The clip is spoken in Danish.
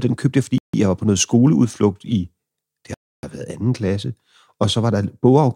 den købte jeg, fordi jeg var på noget skoleudflugt i, det har været anden klasse, og så var der